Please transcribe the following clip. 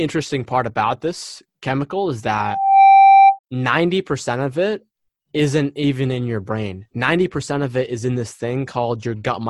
interesting part about this chemical is that 90% of it isn't even in your brain. 90% of it is in this thing called your gut